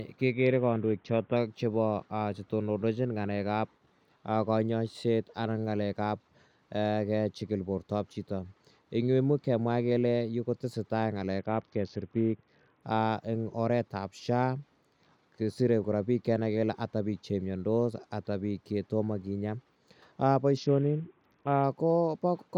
kekere kandoik chotok chepa che tonondachin ng'alek ap kanyaiset anan ng'alek ap kechikil portap chito. Eng' yu imuch kemwa kele eng' yu ko tese tai ng'alek ap siret ap piik eng' oret ap SHA. Kesire kora kenai kele ata che miandos, ata pik che toma kinyaa. Poishoni ko pa